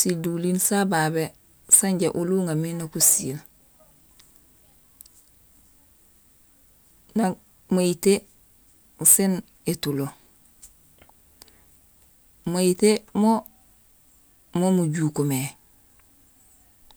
siduliin sa babé sanja oli uŋamé nak usiil: nang mayité séén étulo. Mayité mo, mo mujuuk mé,